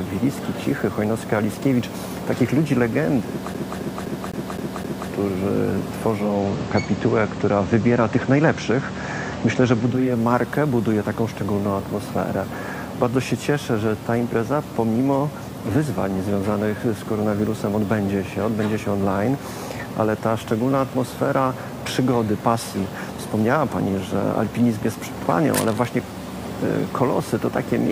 Wiliski, Cichy, Chojnowska, Liskiewicz, takich ludzi legendy, którzy tworzą kapitułę, która wybiera tych najlepszych, myślę, że buduje markę, buduje taką szczególną atmosferę. Bardzo się cieszę, że ta impreza pomimo wyzwań związanych z koronawirusem odbędzie się, odbędzie się online, ale ta szczególna atmosfera przygody, pasji. Wspomniała Pani, że alpinizm jest przepłanią, ale właśnie e, kolosy to takie